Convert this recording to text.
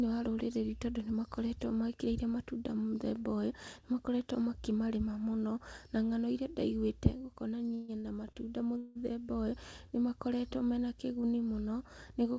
wa rũrĩrĩ ruitũ andũ nĩmakoretwo mekĩrĩire matunda mũthemba ũyũ, nĩmakoretwo makĩmarĩma mũno, na ng'ano iria ndaiguĩte gũkonania na matunda mũthemba ũyũ, nĩmakoretwo mena kĩguni mũno,